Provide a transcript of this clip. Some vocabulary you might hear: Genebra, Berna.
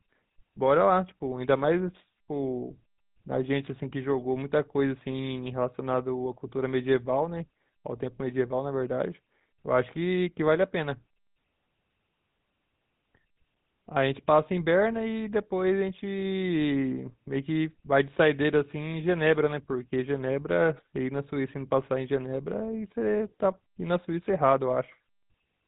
bora lá, tipo, ainda mais, tipo, a gente, assim, que jogou muita coisa, assim, relacionado à cultura medieval, né, ao tempo medieval, na verdade, eu acho que, que vale a pena. A gente passa em Berna e depois a gente meio que vai de saideira assim em Genebra, né? Porque Genebra, você ir na Suíça e não passar em Genebra, aí você tá indo na Suíça errado, eu acho.